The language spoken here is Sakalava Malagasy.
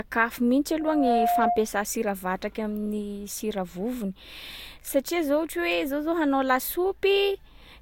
sakafo mihitsy aloha gny fampiasà sira vatraky amin’ny sira vovony. Satria zao ohatry hoe zaho zao hanao lasopy,